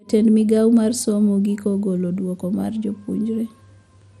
Jatend migao mar somo giko ogolo duoko mar jopuonjre